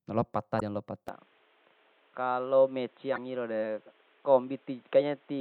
naloa patasia naloa pata. Kalo meci angirau kombi ti kayaknya